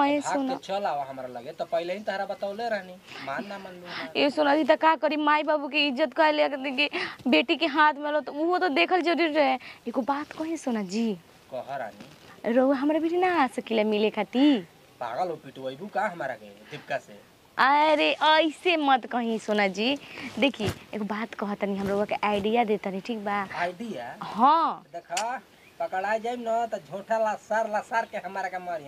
ए सुनो चल आवा हमरा लगे तो पहले ही तहरा तो बतावले रहनी मान ना मन ए सुनो जी त का करी माई बाबू की इज्जत का ले कि बेटी के हाथ में लो तो वो तो देखल जरूर रहे एको बात कही सुनो जी कह रानी रो हमरा बेटी ना आ सकिले मिले खाती पागल हो पिटवाईबू का हमरा के दीपका से अरे ऐसे मत कहीं सोना जी देखी एक बात कहतनी हम लोग के आइडिया देतनी ठीक बा आइडिया हाँ देखा पकड़ा जाए तो